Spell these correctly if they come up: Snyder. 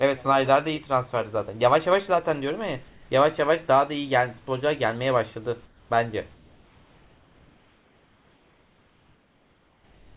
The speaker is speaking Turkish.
Evet Snyder de iyi transferdi zaten. Yavaş yavaş zaten diyorum ya. Yavaş yavaş daha da iyi gel futbolcular gelmeye başladı bence.